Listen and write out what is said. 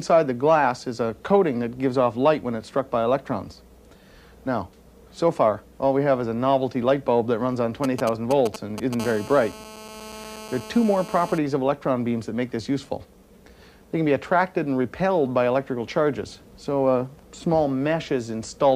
inside the glass is a coating that gives off light when it's struck by electrons. Now, so far, all we have is a novelty light bulb that runs on 20,000 volts and isn't very bright. There are two more properties of electron beams that make this useful. They can be attracted and repelled by electrical charges. So a uh, small mesh is installed